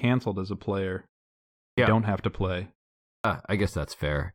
canceled as a player so yeah. I don't have to play. Yeah, I guess that's fair.